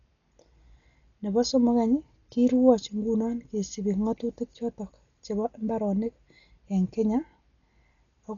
[cd].Neboo somok any kirwoch ingunon kisiibi ng'atutiik chotok che imbaroonik en Kenya. Ako